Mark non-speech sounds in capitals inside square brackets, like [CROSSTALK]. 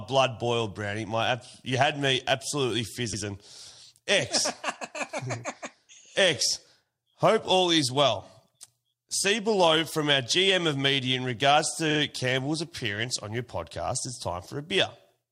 blood boiled, Brownie. My you had me absolutely fizzing. X, [LAUGHS] X. Hope all is well. See below from our GM of media in regards to Campbell's appearance on your podcast. It's time for a beer.